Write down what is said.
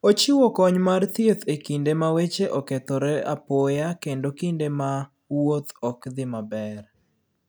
Ochiwo kony mar thieth e kinde ma weche okethore apoya kendo e kinde ma wuoth ok dhi maber.